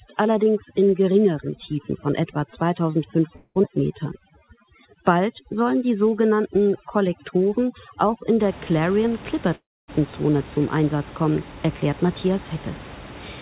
allerdings in geringeren Tiefen von etwa 2500 Metern. Bald sollen die sogenannten Kollektoren auch in der Clarion-Clipperton-Zone zum Einsatz kommen, erklärt Matthias Heckel.